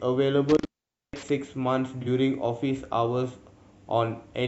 available six months during office hours on